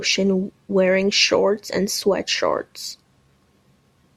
ocean wearing shorts and sweat shorts.